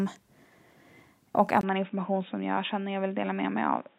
och annan information som jag känner jag vill dela med mig av